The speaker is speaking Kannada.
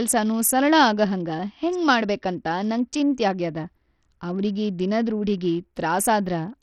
ಕೆಲ್ಸಾನೂ ಸರಳ ಆಗಹಂಗ ಹೆಂಗ್ ಮಾಡ್ಬೇಕಂತ ನಂಗ್ ಚಿಂತ್ಯಾಗ್ಯಾದ. ಅವ್ರಿಗಿ ದಿನದ್‌ ರೂಢಿಗಿ ತ್ರಾಸಾದ್ರ